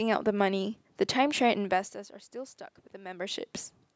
out the money the timeshare investors are still stuck with the memberships